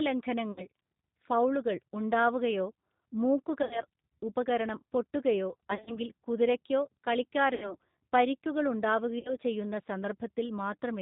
നിയമലംഘനങ്ങൾ (ഫൗളുകൾ) ഉണ്ടാവുകയോ മൂക്കുകയർ (ഉപകരണം) പൊട്ടുകയോ അല്ലെങ്കിൽ കുതിരയ്‌ക്കോ കളിക്കാരനോ പരിക്കുകൾ ഉണ്ടാവുകയോ ചെയ്യുന്ന സന്ദർഭത്തിൽ മാത്രമേ